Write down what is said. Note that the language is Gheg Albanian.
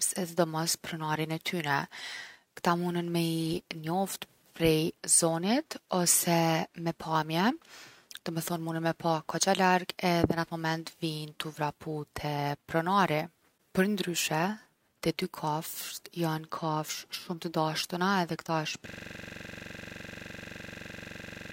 e sidomos pronarin e tyne. Kta munen mi njoft prej zonit ose me pamje, domethon’ munen me pa kogja larg edhe n’atë moment vijnë tu vrapu te pronari. Përndryshe te dy kafsht jon kafsh shum’ t’dashtuna edhe kta e